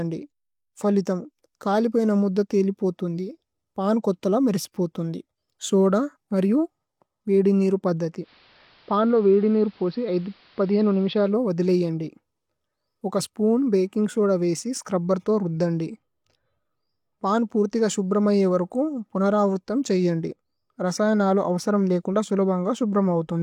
കലിപയിന മന്ദദതിലിപോതിനദി, പനകുഥതല മിരിചിപോതിനദി, സോദ മരിഅമ് വിദിനിരപദധി, പന്।